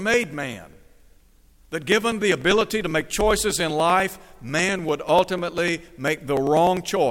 made man that given the ability to make choices in life, man would ultimately make the wrong